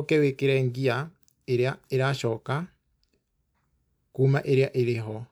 wĩkĩre ngia ĩrĩa ĩracoka kuma ĩrĩa ĩho.